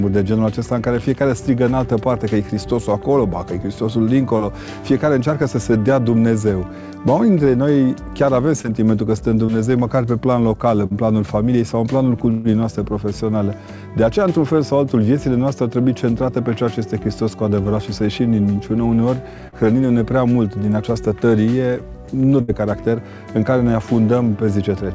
de genul acesta în care fiecare strigă în altă parte că e Hristosul acolo, ba că e Hristosul dincolo, fiecare încearcă să se dea Dumnezeu. Ba unii dintre noi chiar avem sentimentul că suntem Dumnezeu măcar pe plan local, în planul familiei sau în planul culturii noastre profesionale. De aceea, într-un fel sau altul, viețile noastre ar trebui centrate pe ceea ce este Hristos cu adevărat și să ieșim din minciună uneori, hrănindu-ne prea mult din această tărie, nu de caracter, în care ne afundăm pe zi ce trece